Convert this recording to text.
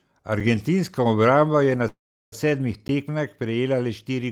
Argentinska obramba je na sedmih tekmah prejela le štiri